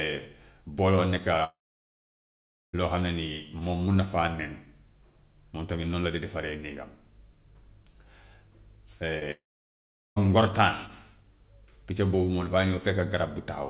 booloo nekka loo xam ne nii moom mun na faa nen, moom tamit noonu la dee defaree néegam. ngorkaan, picc boobu moom dafay ñëw fekk garab bu taxaw